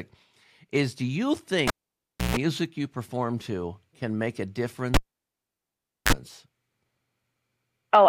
is Do you think music you perform to can make a difference performance? Oh,